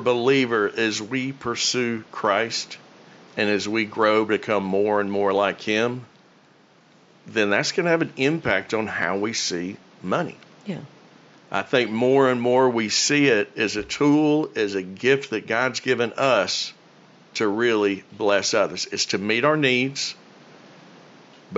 believer, as we pursue Christ and as we grow become more and more like Him, then that's going to have an impact on how we see money. Yeah. I think more and more we see it as a tool, as a gift that God's given us to really bless others. It's to meet our needs, but